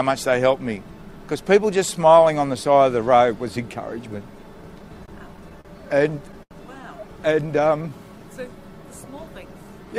much they helped me because people just smiling on the side of the road was encouragement. And, wow. and, um,